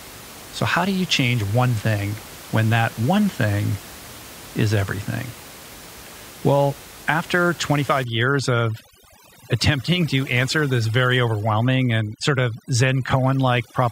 so how do you change one thing when that one thing is everything? Well, after 25 years of attempting to answer this very overwhelming and sort of Zen koan like